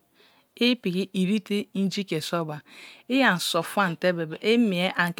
i piki iri te myi ke sua ba i ani so founte bebe umie ani ke